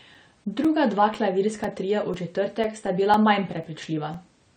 Druga dva klavirska tria v četrtek sta bila manj prepričljiva.